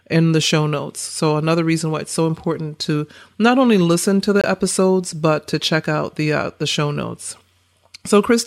in the show notes. So, another reason why it's so important to not only listen to the episodes, but to check out the, uh, the show notes. So, Christy,